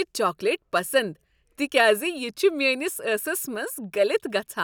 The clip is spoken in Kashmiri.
چاکلیٹ پسند تکیاز یہ چھ میٲنس ٲسس منٛز گلِتھ گژھان